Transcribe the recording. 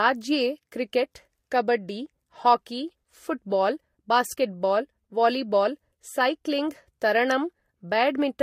राज्ये cricket, kabaddi, hockey, football, basketball, volleyball, cycling, तरणं, badminton,